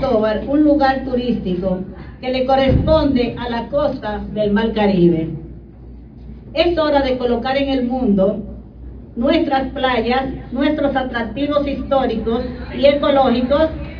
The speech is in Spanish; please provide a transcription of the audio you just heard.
Cristóbal un lugar turístico que le corresponde a la costa del Mar Caribe. Es hora de colocar en el mundo nuestras playas, nuestros atractivos históricos y ecológicos